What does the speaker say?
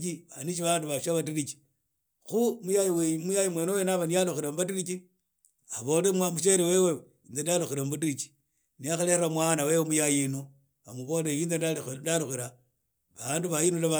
bali ni tsiabo tsia badiriji khu muyaye wene ni yaba yayalukhila mu badiriji abole mushiere webe inze ndarhukhila mu badiriji ni yakhalela mwana webe muyayi yinu ammbole inze ndarhukhukhila ha bandu